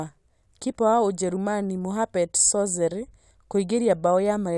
kipa wa Ũjerũmani Muhammet Sozer kuingĩria mbaũ ya